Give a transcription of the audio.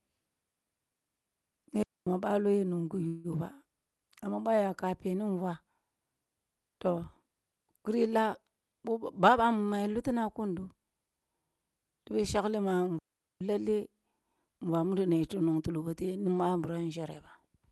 na ma ɓalo ya nungu yo ba, amma ɓoh a ya peni nvuah toh khiri lay ɓo, ba ɓamuya lutiah kuni ndo, tebe shaklima lelle nvuah muado yete ba nungtelo ba the ni ɓamburum a nzhereba,